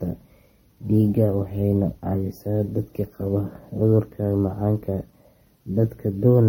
dhiigga waxayna caawisaa dadka qaba cudurka macaanka dadka doonaya